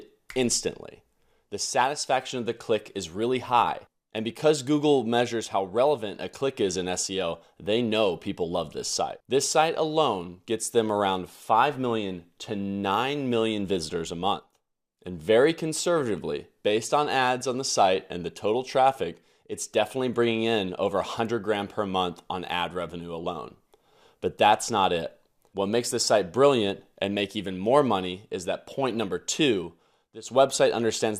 it instantly. The satisfaction of the click is really high. And because Google measures how relevant a click is in SEO, they know people love this site. This site alone gets them around 5 million to 9 million visitors a month. And very conservatively, based on ads on the site and the total traffic, it's definitely bringing in over 100 grand per month on ad revenue alone. But that's not it. What makes this site brilliant and make even more money is that point number two, this website understands